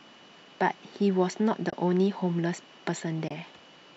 but he was not the only homeless person there